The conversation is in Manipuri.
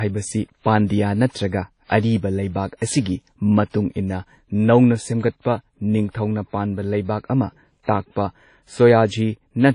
ꯍꯥꯏꯕꯁꯤ ꯄꯥꯟꯗ꯭ꯌꯥ ꯅꯠꯇ꯭ꯔꯒ ꯑꯔꯤꯕ ꯂꯩꯕꯥꯛ ꯑꯁꯤꯒꯤ ꯃꯇꯨꯡ ꯏꯟꯅ ꯅꯧꯅ ꯁꯦꯝꯒꯠꯄ ꯅꯤꯡꯊꯧꯅ ꯄꯥꯟꯕ ꯂꯩꯕꯥꯛ ꯑꯃ ꯇꯥꯛꯄ ꯁꯣꯌꯥꯓꯤ